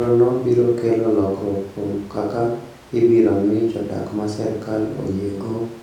Chenrono biro kelo lokruok kuom kaka ibiro mi jodak ma sirkal oyiego